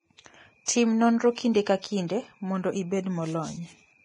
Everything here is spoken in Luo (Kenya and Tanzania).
Tim nonro kinde ka kinde mondo ibed molony.